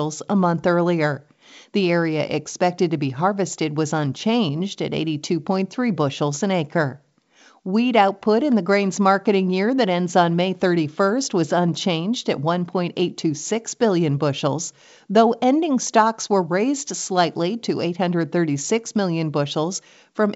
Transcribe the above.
a month earlier. The area expected to be harvested was unchanged at 82.3 bushels an acre. Wheat output in the grains marketing year that ends on May 31st was unchanged at 1.826 billion bushels, though ending stocks were raised slightly to 836 million bushels from